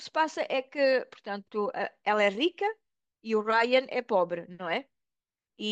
se passa é que, portanto, a- ela é rica e o Ryan é pobre, não é? E